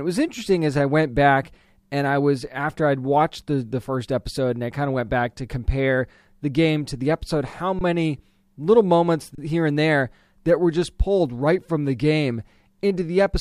it was interesting as I went back and I was after I'd watched the the first episode and I kind of went back to compare the game to the episode how many little moments here and there that were just pulled right from the game into the